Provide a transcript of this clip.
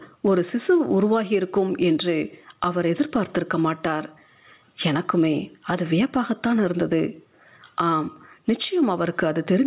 ஒரு சிசு உருவாகியிருக்கும் என்று அவர் எதிர்பார்த்திருக்க மாட்டார் எனக்குமே அது வியப்பாகத்தான் இருந்தது ஆம் நிச்சயம் அவருக்கு அது